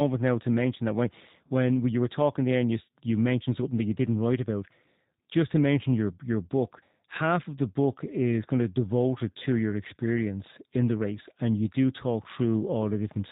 moment now to mention that when when you were talking there and you you mentioned something that you didn't write about, just to mention your your book. Half of the book is kind of devoted to your experience in the race, and you do talk through all the different